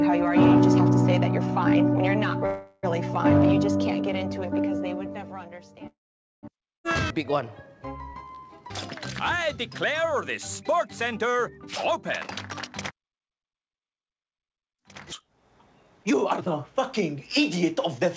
how you are, you just have to say that you're fine when you're not really fine, but you just can't get into it because they would never understand. Big one. I declare this sports center open. You are the fucking idiot of the